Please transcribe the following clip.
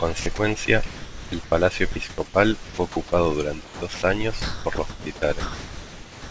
consecuencia, el palacio Episcopal fue ocupado durante dos años por los militares.